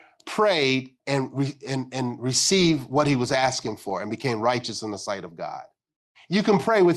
prayed and, re- and, and received what he was asking for and became righteous in the sight of God. You can pray with